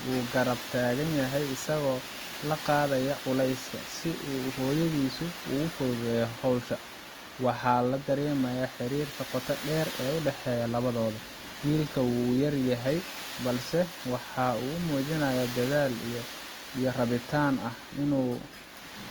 wuu garab taagan yahay, isagoo la qaadaya culayska, si uu hooyadiis u fududeeyo hawsha. Waxaa la dareemayaa xiriirka qotada dheer ee u dhexeeya labadooda. Wiilka wuu yar yahay, balse waxa uu muujinayaa dadaal iyo rabitaan ah inuu